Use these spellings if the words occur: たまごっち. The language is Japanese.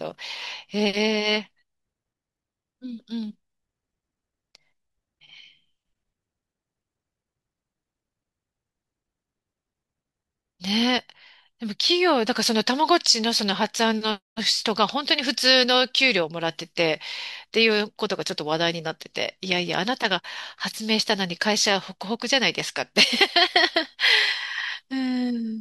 ど、へえ、うんうん。ねでも企業、だからそのたまごっちのその発案の人が本当に普通の給料をもらってて、っていうことがちょっと話題になってて、いやいや、あなたが発明したのに会社はホクホクじゃないですかって。うん。